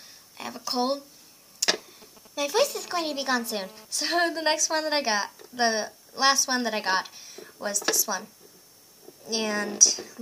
I have a cold. My voice is going to be gone soon. So the next one that I got, the last one that I got was this one and